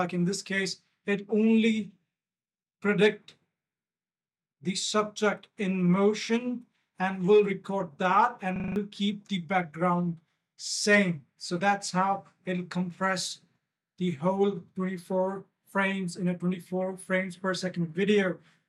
like in this case, it only predict the subject in motion and we'll record that and we'll keep the background same. So that's how it'll compress the whole 24 frames in a 24 frames per second video.